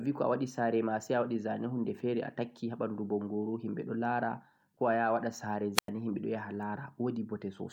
toh awawan azana to himɓe yii ɓeheftan.